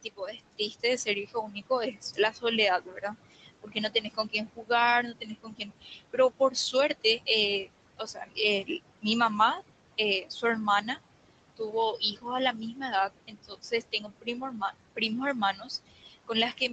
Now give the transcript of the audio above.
tipo es triste de ser hija único es la soledad, ¿verdad? Porque no tenés con quién jugar, no tenés con quién... Pero por suerte, eh, o sea, el- mi mamá, eh, su hermana, tuvo hijos a la misma edad, entonces tengo primo herma- primos hermanos con las que, con